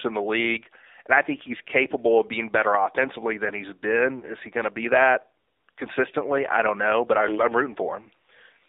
in the league. And I think he's capable of being better offensively than he's been. Is he going to be that consistently? I don't know, but I, am mm. rooting for him.